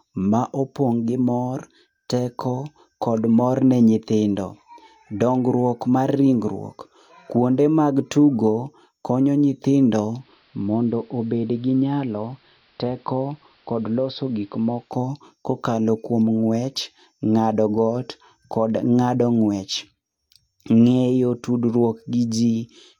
ma opong' gi mor, teko kod mor ne nyithindo. Dongruok mar ringruok. Kuonde mag tugo konyo nyithindo mondo obed gi nyalo, teko kod loso gikmoko kokalo kuom ng'wech, ng'ado got kod ng'ado ng'wech. Ng'eyo tudruok gi ji.